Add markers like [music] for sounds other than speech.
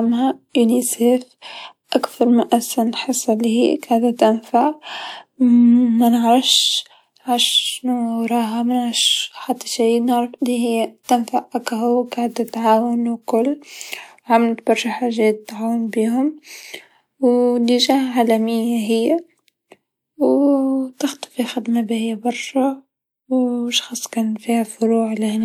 ندعمها يونيسيف أكثر مؤسسه انحسها هي قاعدا تنفع [hesitation] منعرفش عش شنو راها منعرفش حتى شي نعرف بلي هي تنفع أكاهو و قاعدا تعاون و كل، عملت برشا حاجات تعاون بيهم و لجنه عالميا هي و تخدم في خدمه باهيا برشا و شكان خاص فيها فروع لهنا.